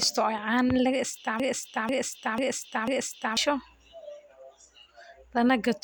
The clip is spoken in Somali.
canahewda lacabo laqasho lacag laga